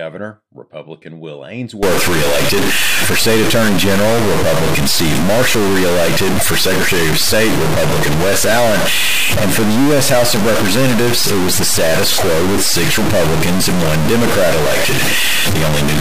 Governor, Republican Will Ainsworth reelected. For State Attorney General, Republican Steve Marshall reelected. For Secretary of State, Republican Wes Allen. And for the U.S. House of Representatives, it was the status quo with six Republicans and one Democrat elected. The only new